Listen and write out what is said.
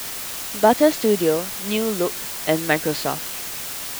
Butter Studio New Look and Microsoft